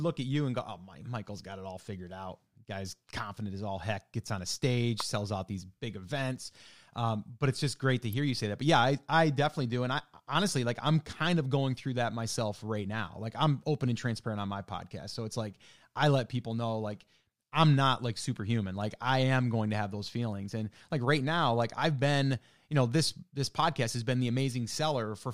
look at you and go oh my, michael's got it all figured out Guy's confident as all heck, gets on a stage, sells out these big events. Um, but it's just great to hear you say that. But yeah, I, I definitely do. And I honestly, like, I'm kind of going through that myself right now. Like, I'm open and transparent on my podcast. So it's like, I let people know, like, I'm not like superhuman. Like, I am going to have those feelings. And like, right now, like, I've been, you know, this, this podcast has been the amazing seller for